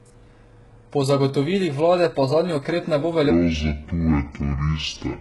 Po zagotovilih vlade pa zadnji ukrep ne bo veljal za tuje turiste.